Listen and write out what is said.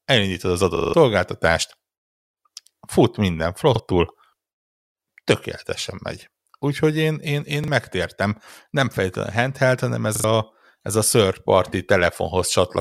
elindítod az adott szolgáltatást, fut minden flottul, tökéletesen megy. Úgyhogy én, én, én megtértem. Nem fejtelen handheld, hanem ez a, ez a third party telefonhoz